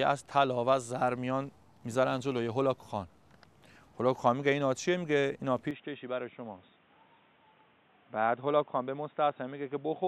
از طلا و زرمیان میذارن جلوی هلاک خان هلاک خان میگه اینا چیه میگه اینا پیش برای شماست بعد هلاکان به مستعصم میگه که بخور